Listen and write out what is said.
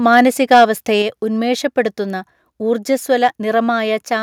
മാനസികാവസ്ഥയെ ഉന്മേഷപ്പെടുത്തുന്ന, ഊര്‍ജ്ജസ്വല നിറമായ